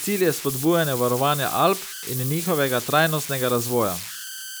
cilj je spodbujanje varovanja Alp in njihovega trajnostnega razvoja.